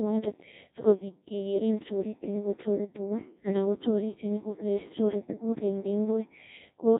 konywandet sikobit kekeren chorik chenyoko chore Tika anan chorik chenyokobendi kochore tukuk eng kemboi ,